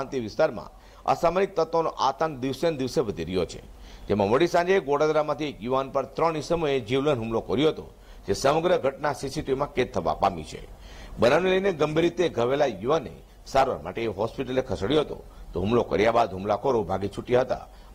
વિસ્તારમાં અસામરિક તત્વોનો આતંક દિવસે ને દિવસે વધી રહ્યો છે જેમાં મોડી સાંજે ગોડાદરામાંથી એક યુવાન પર ત્રણ ઇસમોએ જીવલેણ હુમલો કર્યો હતો જે સમગ્ર ઘટના સીસીટીવીમાં કેદ થવા પામી છે બનાવને લઈને ગંભીર રીતે ઘવેલા યુવાને સારવાર માટે હોસ્પિટલે ખસેડ્યો હતો તો હુમલો કર્યા બાદ હુમલાખોરો ભાગી છૂટ્યા હતા